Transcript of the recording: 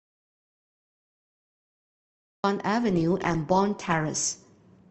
Guan Avenue and Bond Terrace